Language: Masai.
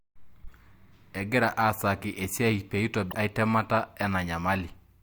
Egira asaki esiai peitobir ae temata enanyamali.